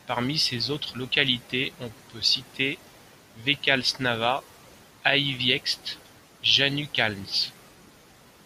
Parmi ses autres localités on peut citer Veckalsnava, Aiviekste, Jāņukalns.